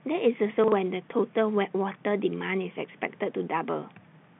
that is also when the total why water demand is expected to double